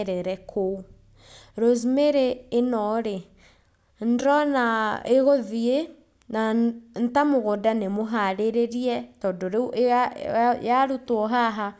kũu. Rosemary ĩno rĩ, nĩndĩrona ĩgũthiĩ, na nĩ ta mũgũnda nĩ mũharĩrĩrie tondũ rĩu yarutwo haha